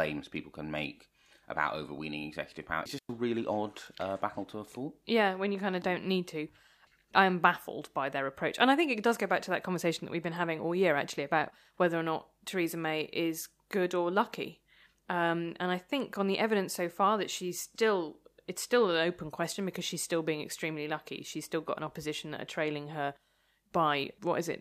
claims people can make about overweening executive power. just a really odd uh, battle to have fought. Yeah, when you kind of don't need to. I am baffled by their approach. And I think it does go back to that conversation that we've been having all year, actually, about whether or not Theresa May is good or lucky. Um, and I think on the evidence so far that she's still, it's still an open question because she's still being extremely lucky. She's still got an opposition that are trailing her by what is it